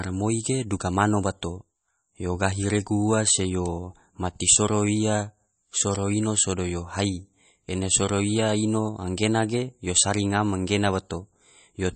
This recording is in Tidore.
ngaramoi ge duga mano bato, yo gahi regu ua se yo mati soro iya, soro ino sodo yo hai, ene soro iya ino gena ge yo sari ngam gena bato, yo